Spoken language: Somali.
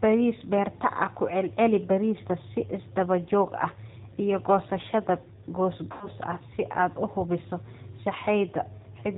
Wax-beeris-beerto ah Ku celceli beerista si isdaba joog ah iyo goosashada goos ah si aad u hubiso sahayda